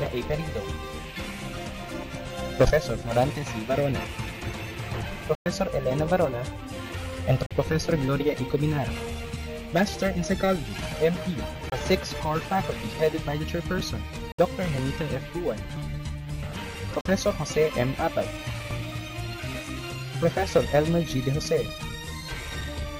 A. Perido, Professor Florante C. Barona, Professor Elena Barona, and Professor Gloria E. Master in Psychology, M.P. a six-core faculty headed by the chairperson, Dr. Janita F. Buwan. Professor Jose M. Abad. Professor Elmer G. De Jose.